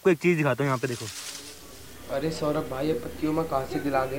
आपको एक चीज़ दिखाता हूँ यहाँ पे देखो अरे सौरभ भाई ये पत्तियों में कहाँ से दिला